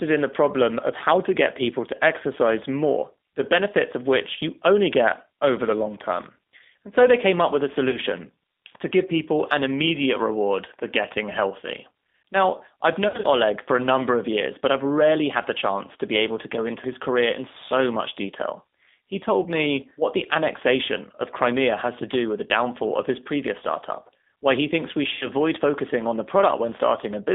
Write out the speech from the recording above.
in the problem of how to get people to exercise more, the benefits of which you only get over the long term. And so they came up with a solution to give people an immediate reward for getting healthy. Now, I've known Oleg for a number of years, but I've rarely had the chance to be able to go into his career in so much detail. He told me what the annexation of Crimea has to do with the downfall of his previous startup, why he thinks we should avoid focusing on the product when starting a